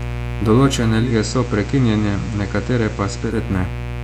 Določene lige so prekinjene, nekatere pa spet ne.